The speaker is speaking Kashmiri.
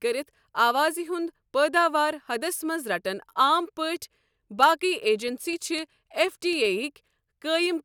کٔرِتھ آوازِ ہُند پٲداوار حدس منز رٹن عام پٲٹھۍ باقی ایجنسی چِھ ایف ڈی اے یِک قٲیم